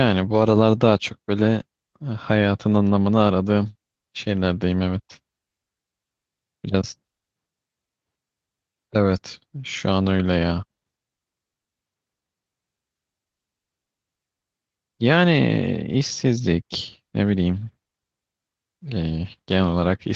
Yani bu aralar daha çok böyle e, hayatın anlamını aradığım şeylerdeyim evet. Biraz evet şu an öyle ya. Yani e, işsizlik ne bileyim e, genel olarak